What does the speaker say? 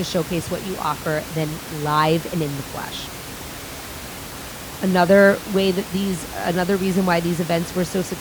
showcase what you offer than live and in the flesh Another way that these, another reason why these events were so